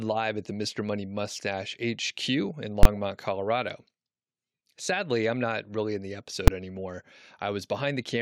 live at the Mr. Money Mustache HQ in Longmont, Colorado. Sadly, I'm not really in the episode anymore. I was behind the